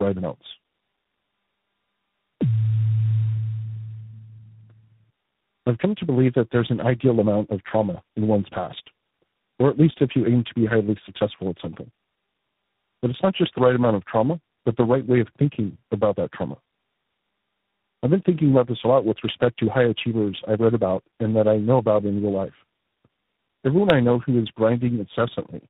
right amounts. I've come to believe that there's an ideal amount of trauma in one's past, or at least if you aim to be highly successful at something. But it's not just the right amount of trauma, but the right way of thinking about that trauma. I've been thinking about this a lot with respect to high achievers I've read about and that I know about in real life. Everyone I know who is grinding incessantly